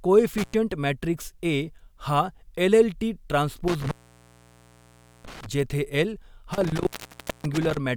coefficient matrix A हा LLT transpose जेथे L हा